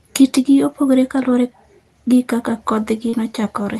Kitgi opogore kaluwore gi kaka kothgi nochakore.